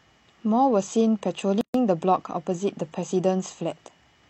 more were seen patrolling the block opposite the president's flat